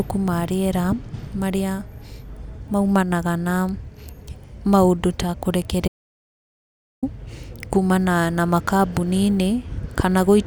ma rĩera. Marĩa maumanaga na maũndũ ta kũrekereria kumana na makambuninĩ. Kana